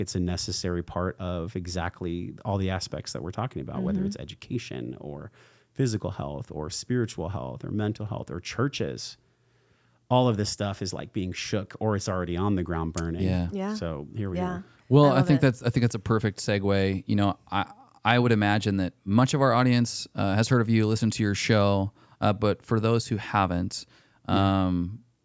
it's a necessary part of exactly all the aspects that we're talking about, mm-hmm. whether it's education or physical health or spiritual health or mental health or churches. All of this stuff is like being shook or it's already on the ground burning. Yeah. yeah. So here we are. Well, I, I think it. that's I think that's a perfect segue. You know, I I would imagine that much of our audience uh, has heard of you, listened to your show, uh, but for those who haven't, um,